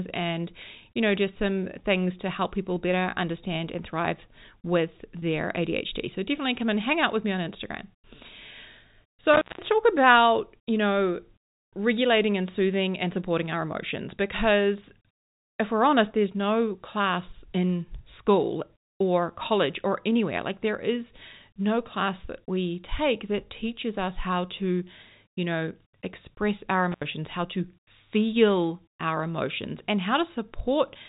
and, you know, just some things to help people better understand and thrive with their ADHD. So definitely come and hang out with me on Instagram. So talk about, you know, regulating and soothing and supporting our emotions because if we're honest, there's no class in school or college or anywhere. Like there is no class that we take that teaches us how to, you know, express our emotions, how to feel our emotions, and how to support